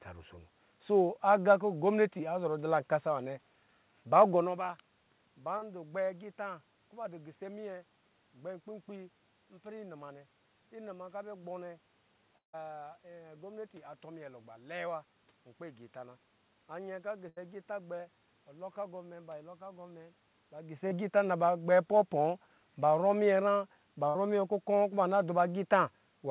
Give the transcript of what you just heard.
rusono, so agá kɔ̄ gɔmnati azɔrɔ dila nkasawa nɛ ba gɔnɔ ba ba dɔ̄ gbɛgita kɔ̄ ba du gisɛ minyɛ gbɛ nkpi kpi ipɛrɛ inuma, inuma ka bɛ gbɔ̄ nɛ gɔmnati atɔɔ ninyɛ lugba lɛɛ wa nkpe gita na, alɛka gisɛ gita gbɛ lɔka gɔmɛ ɔka gɔme, ba gisɛ gita na ba gbɛ pɔ̄ oɔ̄ ba rɔ minyɛra, barɔ minyɛ kukɔ̄ ku ba nadu ba gitá nwa